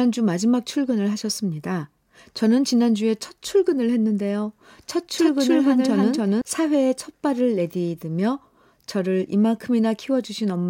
지난주 마지막 출근을 하셨습니다. 저는 지난주에 첫 출근을 했는데요. 첫 출근을 한 저는 사회에 첫 발을 내디디며 저를 이만큼이나 키워주신